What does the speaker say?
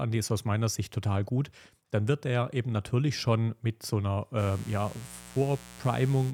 an, die ist aus meiner Sicht total gut, dann wird er eben natürlich schon mit so einer äh, ja, Vorprimung,